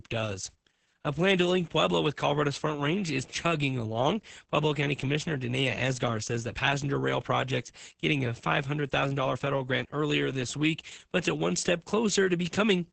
does. A plan to link Pueblo with Colorado's Front Range is chugging along. Pueblo County Commissioner Daneya Esgar says that passenger rail projects getting a $500,000 federal grant earlier this week puts it one step closer to becoming